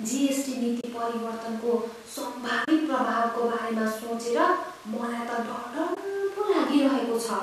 GST नीति परिवर्तनको सम्भावित प्रभावको बारेमा सोचेर मलाई त डर डर पो लागिरहेको छ।